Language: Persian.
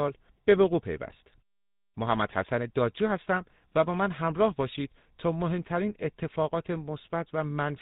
به وقوع پیوست محمد حسن دادجو هستم و با من همراه باشید تا مهمترین اتفاقات مثبت و منفی